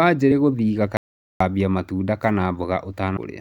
wangĩrĩire gũthiga gũthambia matunda kana mboga ũtanamba kũrĩa.